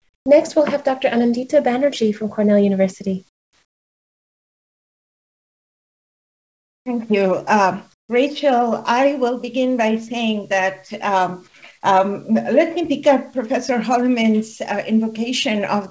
Next, we'll have Dr. Anindita Banerjee from Cornell University. Thank you. Uh, Rachel, I will begin by saying that um, um, let me pick up Professor Holliman's uh, invocation of